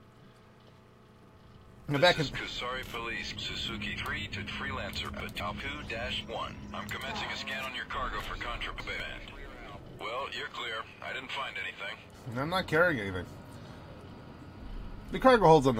Now back Kusari Police, Suzuki 3 to Freelancer Alpha 2-1. I'm commencing a scan on your cargo bay for contraband. Well, you're clear. I didn't find anything. I'm not carrying anything. The cargo holds on the